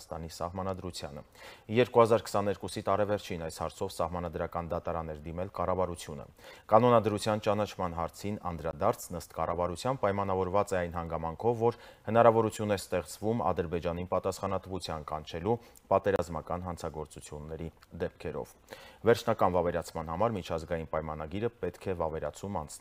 Հայաստանի սահմանադրությանը։ 2022-ի տարեվերջին այս հարցով սահմանադրական դատարան էր դիմել կառավարությունը։ Կանոնադրության ճանաչման հարցին անդրադարձ նստ կառավարության պայմանավորված է այն հանգամանքով, որ հնարավոր հնարավորություն է ստեղծվում Ադրբեջանին պատասխանատվության կանչելու պատերազմական հանցագործությունների դեպքերով։ Վերջնական վավերացման համար միջազգային պայմանագիրը պետք է վավերացում անցնի